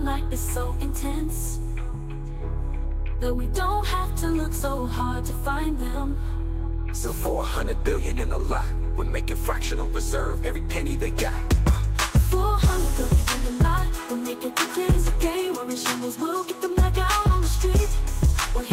is so intense Though we don't have to look so hard to find them So 400 billion in a lot Would make it fractional reserve every penny they got 400 billion in a lot Would make it clear as a day Where in shambles will keep them back out on the street Where